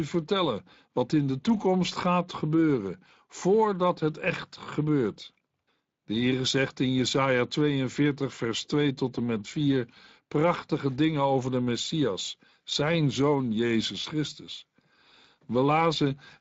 vertellen wat in de toekomst gaat gebeuren, voordat het echt gebeurt. De Heere zegt in Jesaja 42 vers 2 tot en met 4 prachtige dingen over de Messias, zijn Zoon Jezus Christus. We lazen,